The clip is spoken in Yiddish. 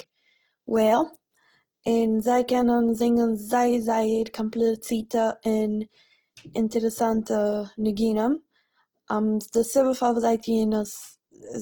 וועיל און זיי קענען זינגען זייער זייער קאמפלאצירטע און אינטערעסאנטע ניגונים די סיבה פארוואס זיי טוהן עס איז